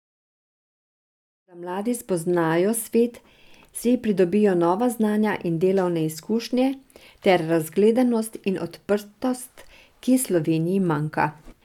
je, da je nadvse pomembno, da mladi spoznajo svet, si pridobijo nova znanja in delovne izkušnje ter razgledanost in odprtost, ki Sloveniji manjka.